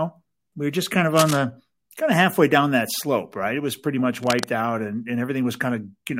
know we were just kind of on the kind of halfway down that slope, right? It was pretty much wiped out and, and everything was kind of, you